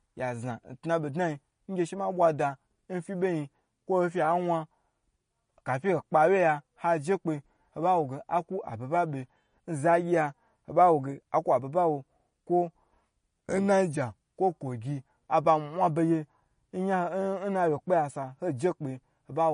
n tna bo dna yi ngye she ma bwa da yin sanu fi wan kafin ho kpe awye ya ha je kpe ho wo ge aku wo n zagyiya hoba woge aku ababa wo kwo n kwogi abai mwa be gye n na awye kpeyasa ho je kpe ho ba